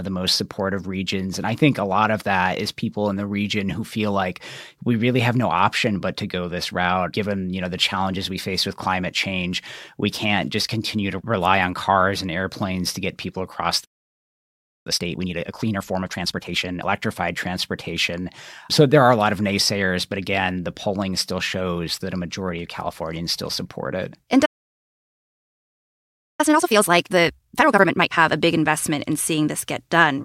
of the most supportive regions. And I think a lot of that is people in the region who feel like we really have no option but to go this route, given, you know, the challenges we face with climate change. We can't just continue to rely on cars and airplanes to get people across the state. We need a, a cleaner form of transportation, electrified transportation. So there are a lot of naysayers, but again, the polling still shows that a majority of Californians still support it. And Dustin, it also feels like the federal government might have a big investment in seeing this get done,